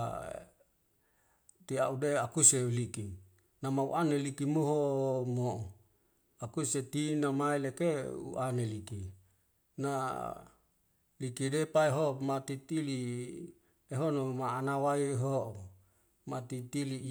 tiaude akuse liki namu ane liki moho mo'o akuse tina mai leke uane liki depai hop matitili ehono homa anawai ho'o, matitili